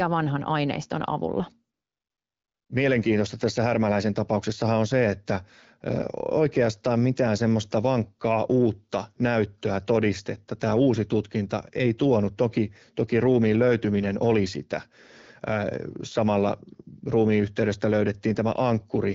vanhan aineiston avulla. Mielenkiintoista tässä härmäläisen tapauksessahan on se, että oikeastaan mitään semmoista vankkaa uutta näyttöä, todistetta tämä uusi tutkinta ei tuonut. Toki, toki ruumiin löytyminen oli sitä samalla ruumiin yhteydestä löydettiin tämä ankkuri,